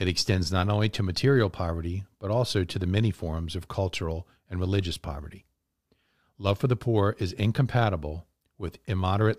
It extends not only to material poverty, but also to the many forms of cultural and religious poverty. Love for the poor is incompatible with immoderate